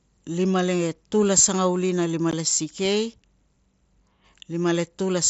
lima le tul a sangauli na lima le sikei, lima letul a